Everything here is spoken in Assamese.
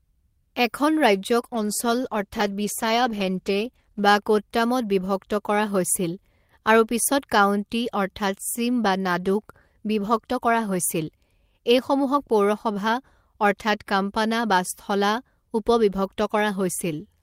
এখন ৰাজ্যক অঞ্চল অৰ্থাৎ বিশায়া ভেণ্টে বা কোট্টামত বিভক্ত কৰা হৈছিল আৰু পিছত কাউণ্টি অৰ্থাৎ চিম বা নাডুক বিভক্ত কৰা হৈছিল এইসমূহক পৌৰসভা অৰ্থাৎ কাম্পানা বা স্থলা উপবিভক্ত কৰা হৈছিল।